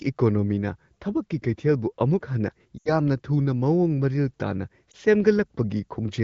ꯏꯀꯣꯅꯣꯃꯤꯅ ꯊꯕꯛꯀꯤ ꯀꯩꯊꯦꯜꯕꯨ ꯑꯃꯨꯛ ꯍꯟꯅ ꯌꯥꯝꯅ ꯊꯨꯅ ꯃꯋꯣꯡ ꯃꯔꯤꯜ ꯇꯥꯅ ꯁꯦꯝꯒꯠꯂꯛꯄꯒꯤ ꯈꯣꯡꯖꯦꯜ